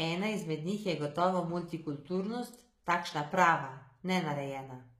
Ena izmed njih je gotovo multikulturnost, takšna prava, ne narejena.